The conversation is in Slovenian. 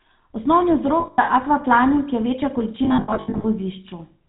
Osnovni vzrok za akvaplaning je večja količina vode na vozišču.